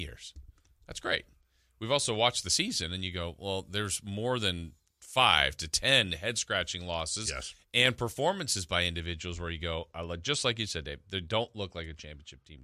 years. That's great. We've also watched the season, and you go, well, there's more than five to 10 head scratching losses yes. and performances by individuals where you go, just like you said, Dave, they don't look like a championship team